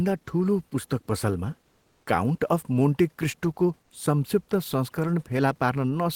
ठुलो पुस्तक पसलमा "काउन्ट अफ मोन्टे क्रिस्टो" को संक्षिप्त संस्करण फेला पार्न